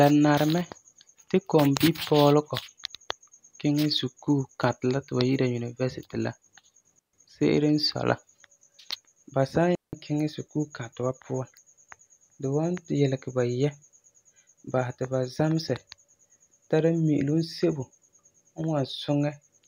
La nari mɛ ti kɔmbipɔɔlegɔ kiŋɛ sukuu kãtɛ la ti ba yi'ira University la, se'ere n sɔi la, ba san kiŋɛ sukuu kãtɛ wa puan, di wan yilegɛ ba yɛm, basɛ ti ba zamesɛ, tara mi'ilum sebo n wan suŋɛ